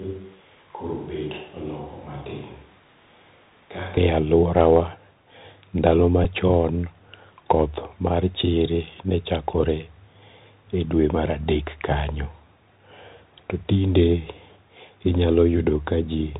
koro bet oloko matin, kaka e aluorawa ndalo machon koth mar chiri nechakore e dwe maradek kanyo, to tinde inyalo yudo ka ji